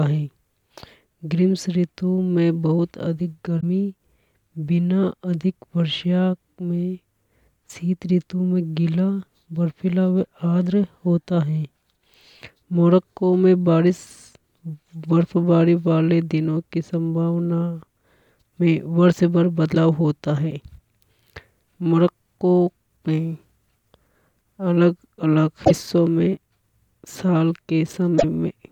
है। ग्रीष्म ऋतु में बहुत अधिक गर्मी बिना अधिक वर्षा में शीत ऋतू में गिला बर्फीला व आर्द्र होता हे मोड़को में बारिश बर्फबारी वाले दिनों की संभावना व वर्ष भर बदलाव होता है। मोड़को में अलग अलग हिस्सों में साल के समय में